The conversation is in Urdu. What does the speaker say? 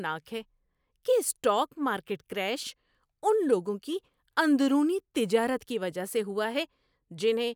ہے کہ اسٹاک مارکیٹ کریش ان لوگوں کی اندرونی تجارت کی وجہ سے ہوا ہے جنہیں